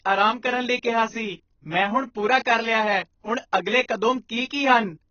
ਆਰਾਮ ਕਰਨ ਲਈ ਕਿਹਾ ਸੀ ਮੈਂ ਹੁਣ ਪੂਰਾ ਕਰ ਲਿਆ ਹੈ ਹੁਣ ਅਗਲੇ ਕਦੋਂਮ ਕੀ ਕੀ ਹਨ?